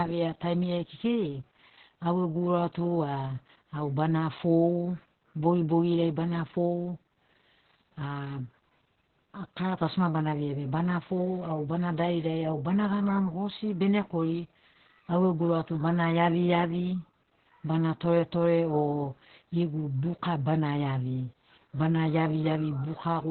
veia taimiriai kekei au gegu ura tu a au bana fou bogibogiriai bana fou a kara ta asi ma bana veia be bana fou au bana daridari au bana ganigani gosi bene kori au gegu ura tu bana iavi iavi bana toretore o gegu buka bana iavi bana iavi iavi buka